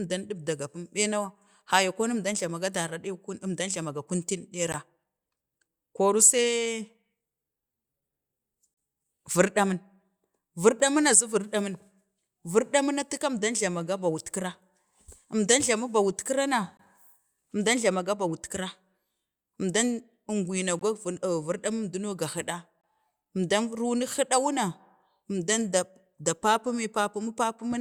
əmdan dipda kuntin tina manko, uutin əmdan dipdaga punn ɓeena hayako, no əmda jlama ga dera, əmdan jlama ga kuntin dera, kuri sere vardamin, virdamin na a zu virdamin, virdamin atu ka əmda jlamama bawut kira, əmdan jlamu bawutkira na, əmdan jlama ga bawutikira əmdan naunak ga virdamun əmduno ga hyiɗa, əmdan runu hidawu na əmdan da pumpmi, da papumi, papumina